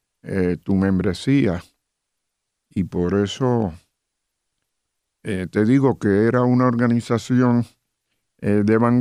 tu membresía. Y por eso eh, te digo que era una organización eh, de